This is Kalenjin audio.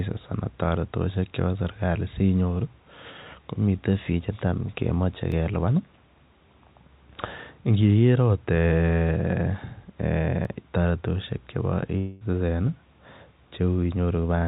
anan taretosiek chebo sirkali sinyoru komiten fee cheame kelubani ih.iniker akot taretosiek cheuu e-citizen, cheuu inyoru